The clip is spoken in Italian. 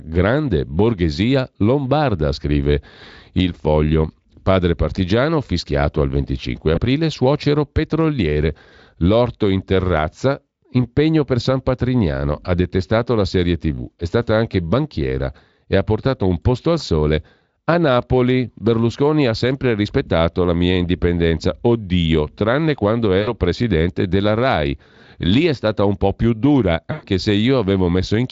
grande borghesia lombarda, scrive il foglio. Padre partigiano fischiato al 25 aprile, suocero petroliere, l'orto in terrazza, impegno per San Patrignano, ha detestato la serie TV, è stata anche banchiera e ha portato un posto al sole. A Napoli Berlusconi ha sempre rispettato la mia indipendenza, oddio, tranne quando ero presidente della RAI. Lì è stata un po' più dura, anche se io avevo messo in